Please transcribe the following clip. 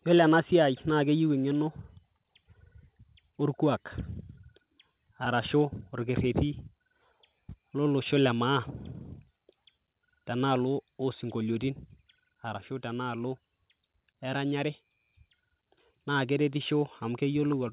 Yiolo enasiai na keyieu eng'eno, orkuak arashu orkerrerri lolosho le maa, tenaalo osinkolioitin, arashu tenaalo eranyare, na keretisho amu keyiolou